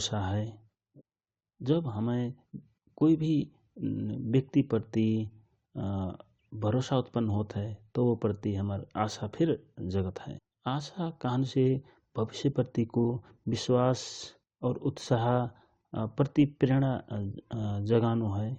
हए । जव हमय कोइ भि व्यक्ति प्रति भरोसा उत्पन्न होत हए बो प्रति आशा फिर जगत हए आशा कहन से भविष्य प्रतिको विश्वास, और उत्सहा प्रति प्रेणा जगानो हए ।